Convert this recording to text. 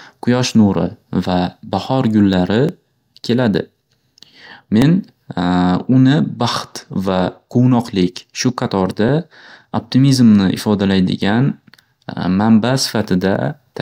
quyosh nuri va bahor gullari keladi. Men uni baxt va quvnoqlik, shu qatorda optimizmni ifodalaydigan manba sifatida